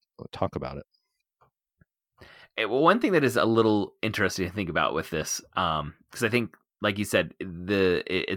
talk about it eh, well one thing that is a little interesting to think about with this um because i think like you said the it,